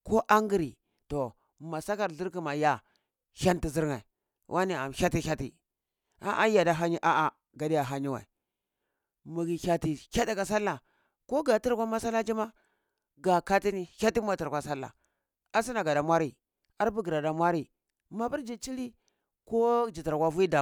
ko angiri toh ma sakar dirkuma iya, hyanti zirnye wane am liyati hyati ah ah yada hanyi ah ah gada iya hanyi wəi mugu hyati hyati ka salla ko ga tara kwa massallaci ma ga ka tini hyati mua tira kwa sallah asna gada muari arpu grada muari mapur ji chili ko ji tira kwa vi dam